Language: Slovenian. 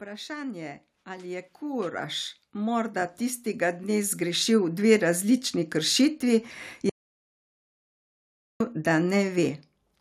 vprašanje, ali je Kuraš morda tistega dne zagrešil dve različni kršitvi, da ne ve.